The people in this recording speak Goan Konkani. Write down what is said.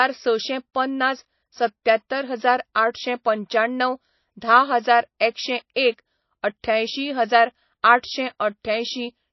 सशे पन्नास सत्यात्तर हजार आठशें पंच्याण्णव धा हजार एकशें एक अठ्यांयशी हजार आठशें अठ्यांयशी